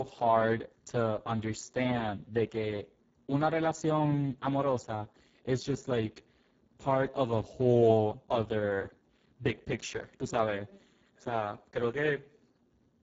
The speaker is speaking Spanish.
hard to understand de que una relación amorosa is just like part of a whole other big picture, tú sabes. O sea, creo que